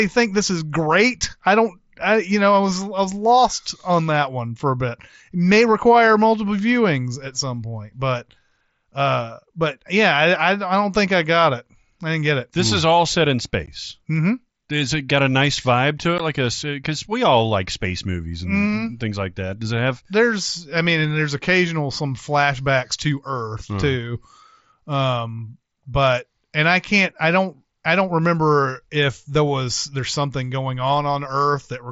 think this is great? I don't. I, you know, I was I was lost on that one for a bit. It may require multiple viewings at some point, but uh, but yeah, I, I, I don't think I got it. I didn't get it. This hmm. is all set in space. Mm-hmm. Does it got a nice vibe to it? Like a because we all like space movies and mm-hmm. things like that. Does it have? There's, I mean, and there's occasional some flashbacks to Earth too, um, but and I can't, I don't I don't remember if there was there's something going on on Earth that